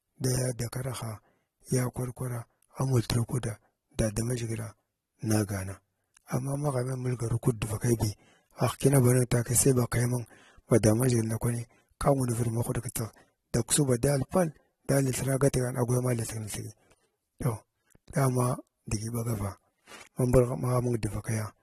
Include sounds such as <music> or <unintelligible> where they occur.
daya dakara haya kwar-kwara amultru kuda da da mazhigil ná gana, amma magha ma’i mulgharu kud devakai ahkyina banni taki sai ba kaya mun ba da mazhigɨ nda kwani ka nwudi dirvid ma huɗ kidigh da kəsu ba dal pal dali thirna thekna thegi to dama digi ɓagava <unintelligible> magha mung devakaya